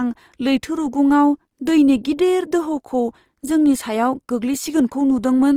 आं लैथो रुगुङाव दैनि गिदिर दोहौखौ जोंनि सायाव गोग्लैसिगोनखौ नुदोंमोन,